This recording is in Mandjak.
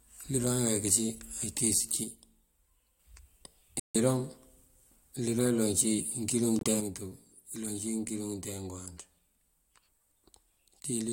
iliroŋ iyeek ací aliroŋ itíis cí. Iliroŋ iloŋ ací ngëkilo ngëntáajá ngëtëb á iloŋ cí ngënkilo ngëntáajá ngëwáanţ. Ţí